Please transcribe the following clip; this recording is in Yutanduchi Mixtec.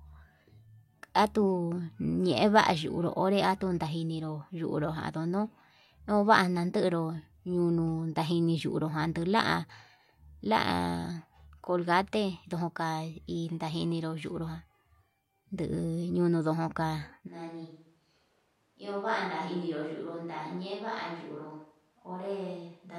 atuu yeva'a yunguu onré atuu najinero nduru jano, nova'a nandenró unu najini yunru ján janduu la'a la'a colgate ndoja hí ndajininru yunru ján yuu ndunu noka'a nani iho va'a ndajinero yununda ñeva'a yunru onré